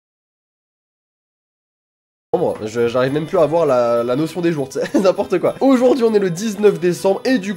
décembre, j'arrive même plus à avoir la, notion des jours, n'importe quoi. Aujourd'hui, on est le 19 décembre et du